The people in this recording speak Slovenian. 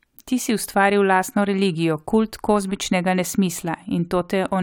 Ti si ustvaril lastno religijo, kult kozmičnega nesmisla, in to te